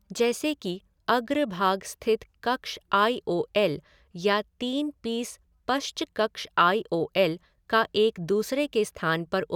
जैसे कि अग्रभाग स्थित कक्ष आई ओ एल या तीन पीस पश्च कक्ष आई ओ एल, का एक दूसरे के स्थान पर